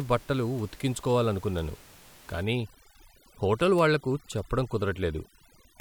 బట్టలు ఉతికించుకోవాలనుకున్నాను కానీ హోటల్ వాళ్ళకు చెప్పటం కుదరట్లేదు,